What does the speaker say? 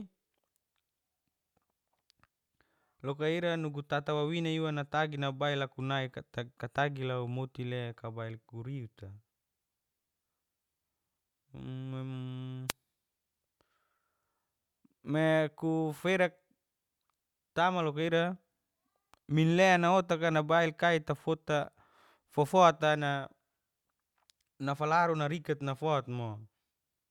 loka ira nugu tata wawina iwa natagi nabail akunai katagati ni moti le kabail kurita. me kuferak tama loka ira minlena otak nabail kai tafota fofota nafalaru narikat nafotmo.